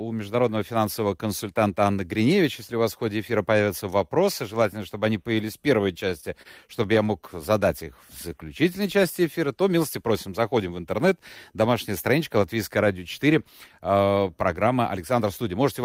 у международного финансового консультанта Анны Гриневич. Если у вас в ходе эфира появятся вопросы, желательно, чтобы они появились в первой части, чтобы я мог задать их в заключительной части эфира, то милости просим, заходим в интернет. Домашняя страничка «Латвийское радио 4», а, программа «Александр Студия». Можете